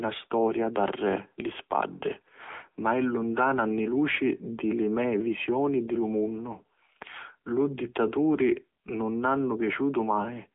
na storia darrè li spaddi ma è luntana anni luci di li mei visioni di lu munnu. Li dittaturi nun m'hannu piaciutu mai,